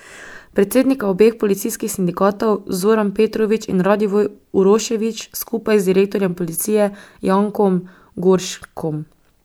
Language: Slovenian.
Predsednika obeh policijskih sindikatov Zoran Petrovič in Radivoj Uroševič skupaj z direktorjem policije Jankom Gorškom.